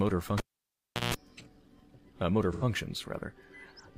motor function. Uh, motor functions, rather,